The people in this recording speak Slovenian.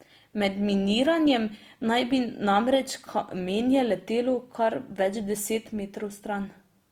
Med miniranjem naj bi namreč kamenje letelo kar več deset metrov stran.